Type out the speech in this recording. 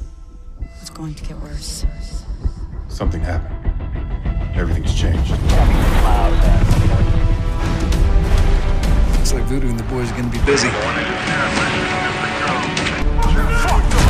It's going to get worse. Something happened. Everything's changed. like Voodoo and the boys are gonna be busy.